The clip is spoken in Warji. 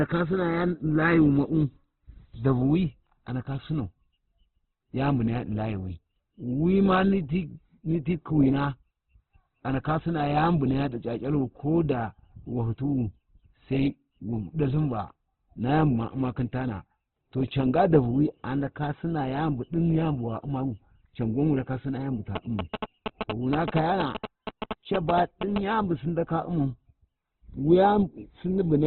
ndaka Sinna yani niɗi Laayu ma’u davvwi andaka Sinnau yani bu niya ɗi layiui Wima ni niti kuwiya, andaka Sina yani buniya ɗi C’aC’alwu koda Wahyituwi, Sai wu ɗalthun va na yani bu ma U'ma lthin tana to conga davuwi andaka Sina ɗin yani bu wa U'ma, can gwan wu ndaka sina yani bu ta U'mau to wu na kayana caba ɗin yani bu Sinni ndaka U'mau yani Sinni ɓu